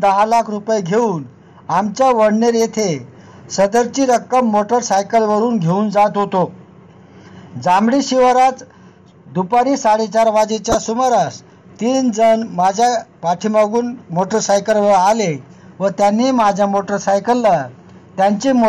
दहा लाख रुपये घेऊन आमच्या वडनेर येथे सदरची रक्कम मोटरसायकलवरून घेऊन जात होतो जांभळी शिवारात दुपारी साडेचार वाजेच्या सुमारास तीन जण माझ्या पाठीमागून मोटरसायकलवर आले व त्यांनी माझ्या मोटरसायकलला त्यांची